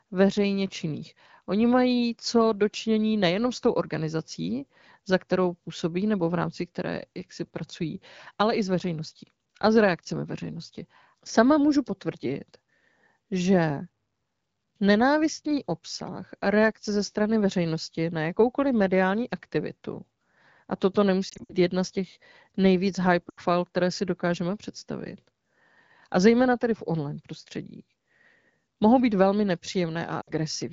veřejně činných. Oni mají co dočinění nejenom s tou organizací, za kterou působí nebo v rámci které jak si pracují, ale i s veřejností a s reakcemi veřejnosti. Sama můžu potvrdit, že nenávistný obsah a reakce ze strany veřejnosti na jakoukoliv mediální aktivitu a toto nemusí být jedna z těch nejvíc high profile, které si dokážeme představit. A zejména tedy v online prostředí. Mohou být velmi nepříjemné a agresivní.